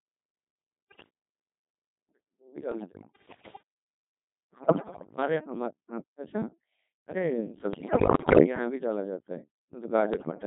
वो भी डाल लेते हैं हाँ हाँ हमारे हम हाँ अच्छा अरे सब्जियां तो हमारे यहाँ भी डाला जाता है मतलब गाजर मटर